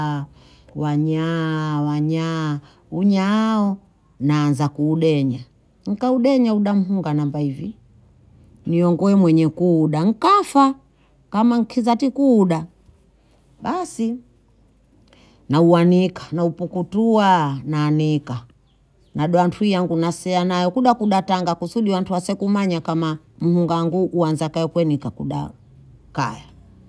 wanya, wanya, unya. Na anza kuhudenya. Nika hudenya, uda mhunga na mbaivi. Niyongwe mwenye kuda. Nkafa, kama nkizati kuda. Basi. Na uwanika, na upukutua, na anika. Na doantuyu yangu nasena. Na ukuda kudatanga kusuli wantu wasekumanya kama mhunga angu. Na uwanza kwenika kuda kaya.